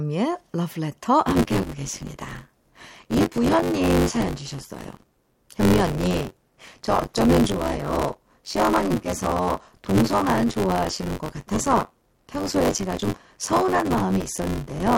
주현미의 러브레터 함께하고 계십니다. 이부현님 사연 주셨어요. 현미 언니, 저 어쩌면 좋아요. 시어머님께서 동서만 좋아하시는 것 같아서 평소에 제가 좀 서운한 마음이 있었는데요.